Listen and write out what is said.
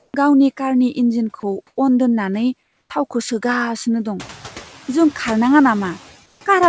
गावनि कारनि इन्जिनखौ अन दोन्नानै थावखौ सोगासिनो दं। जों खारनाङा नामा? कारआ